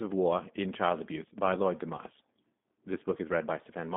of War in Child Abuse by Lloyd deMause. This book is read by Stefan